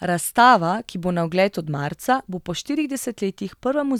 Razstava, ki bo na ogled od marca, bo po štirih desetletjih prva